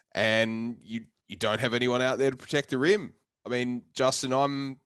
And you you don't have anyone out there to protect the rim. I mean, Justin, I'm